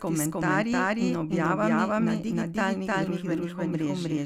s komentarji in objavami na digitalnih družbenih